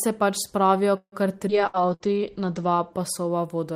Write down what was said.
se pač spravijo kar trije avti na dva pasova